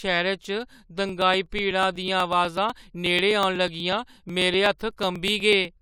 शैह्‌रै च दंगाई भीड़ा दियां अबाजां नेड़ै औन लगियां, मेरे हत्थ कंबी गे।